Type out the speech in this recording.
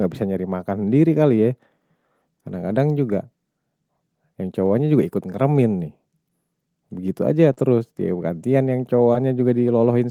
nggak bisa nyari makanan sendiri kali ya kadang-kadang juga yang cowoknya juga ikut ngeremin nih begitu aja terus. Gantian yang cowoknya juga dilolohin